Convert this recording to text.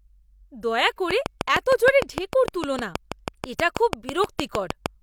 দয়া করে এত জোরে ঢেঁকুর তুলো না, এটা খুব বিরক্তিকর।